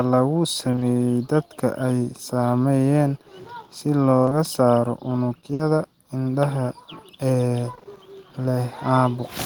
lagu sameeyay dadka ay saameeyeen si looga saaro unugyada indhaha ee leh caabuq.